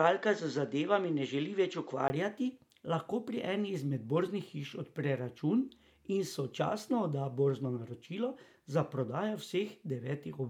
bralka z zadevami ne želi več ukvarjati, lahko pri eni izmed borznih hiš odpre račun in sočasno odda borzno naročilo za prodajo vseh devetih